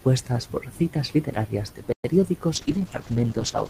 compuestas por citas literarias, de periódicos y de fragmentos